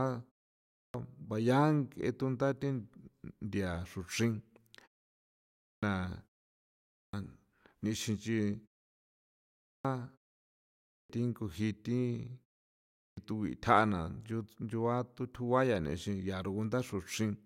baya nk'e thuntha thi nthia xruchrin na na mixin nch'i ndethi nguji thi ndithu bitjana nyu nyugua tu tjugua ya nixi ya rugunda xruchrin